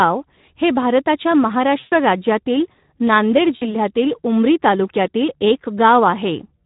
हे भारताच्या महाराष्ट्र राज्यातील नांदेड जिल्ह्यातील उमरी तालुक्यातील एक गाव आहे.